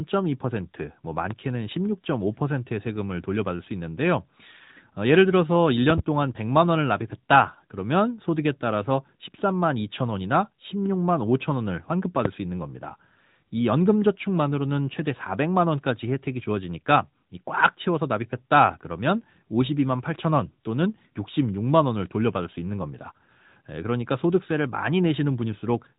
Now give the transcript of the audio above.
13.2%, 뭐 많게는 16.5%의 세금을 돌려받을 수 있는데요. 어, 예를 들어서 1년 동안 100만 원을 납입했다. 그러면 소득에 따라서 13만 2천 원이나 16만 5천 원을 환급받을 수 있는 겁니다. 이 연금저축만으로는 최대 400만 원까지 혜택이 주어지니까 꽉 채워서 납입했다 그러면 52만 8천 원 또는 66만 원을 돌려받을 수 있는 겁니다. 예, 그러니까 소득세를 많이 내시는 분일수록